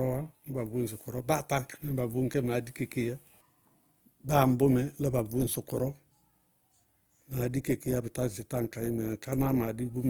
ñ ba vóŋ sɔkɔrɔ báa táa aŋkɛ mɛ, ñ ba vóŋ kɛ, maá dikɛ kéé yá. Báa ambʋmɛ lɔ ba vóŋ sɔkɔrɔ, maá dikɛ kéé yá. Bʋ tá sɩ táŋ kayé wɔ, kánáá maá di bʋ